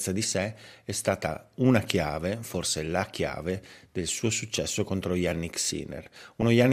di sé è stata una chiave, forse la chiave, del suo successo contro Yannick Sinner. Uno Yannick